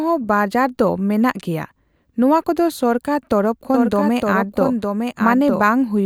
ᱠᱚᱦᱚᱸ ᱵᱟᱡᱟᱨ ᱫᱚ ᱢᱮᱱᱟᱜ ᱜᱮᱭᱟ᱾ ᱱᱚᱣᱟ ᱠᱚᱫᱚ ᱥᱚᱨᱠᱟᱨ ᱛᱚᱨᱚᱯ ᱠᱷᱚᱱ ᱫᱚᱢᱮ ᱟᱸᱴ ᱫᱚ ᱢᱟᱱᱮ ᱵᱟᱝ ᱦᱩᱭ